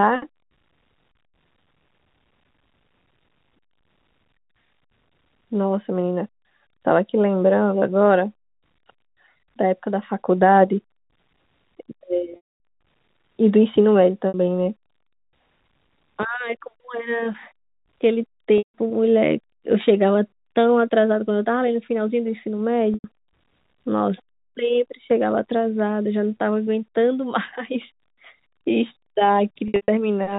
tá? Nossa, menina, tava aqui lembrando agora da época da faculdade eh, e do ensino médio também, né? Ai, como era aquele tempo, mulher. Eu chegava tão atrasada quando eu tava ali no finalzinho do ensino médio. Nossa, sempre chegava atrasada, já não tava aguentando mais estudar, queria terminar